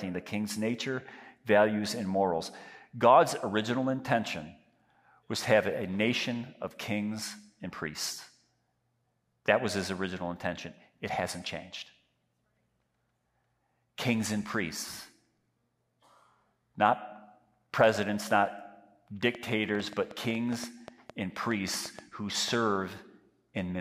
the king's nature, values, and morals. God's original intention was to have a nation of kings and priests. That was his original intention. It hasn't changed. Kings and priests, not presidents, not dictators, but kings and priests who serve and